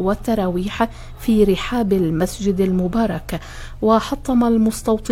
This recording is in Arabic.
والتراويح في رحاب المسجد المبارك وحطم المستوطنون